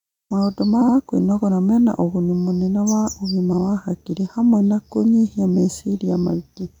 Maũndũ ma kwĩnogora mena ũguni mũnene wa ũgima wa hakiri, hamwe na kũnyihia meciria maingĩ